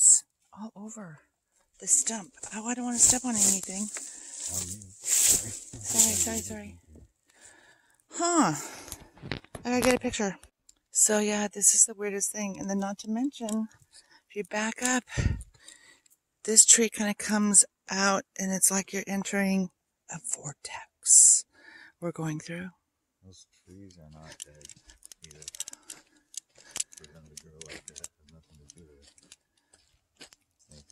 all over the stump. Oh, I don't want to step on anything. Oh, sorry, sorry, sorry. Huh. I gotta get a picture. So yeah, this is the weirdest thing. And then not to mention, if you back up, this tree kind of comes out and it's like you're entering a vortex we're going through. Those trees are not dead either. to grow like that nothing to do with